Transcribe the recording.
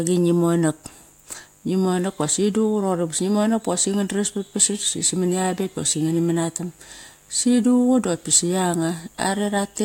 ngi monak. Ngi monak bosi duququ roqori bosi ngi monak bosaqi ngan dras, ba vapasat si samani a bet boqosi ngani manatam. Si duququ doposi yanga. Are ratet